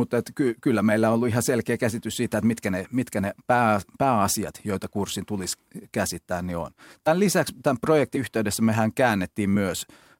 Mutta ky, kyllä meillä on ollut ihan selkeä käsitys siitä, että mitkä ne, mitkä ne pää, pääasiat, joita kurssin tulisi käsittää, niin on. Tämän lisäksi tämän projektin yhteydessä mehän käännettiin myös